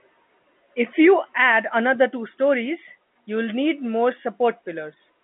If you add another two storeys, you'll need more support pillars.